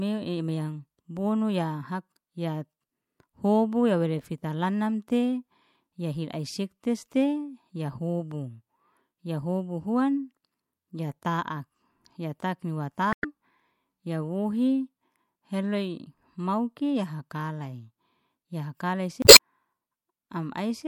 imeu im yang bonu ya hak, ya hobu ya were fitalanam te ya hil ai siktes tei ya hobu, ya hobu huan ya taat, ya tak ni wa tafam ya wohi heloy mauki ya hakalay, ya hakalay sef, ai am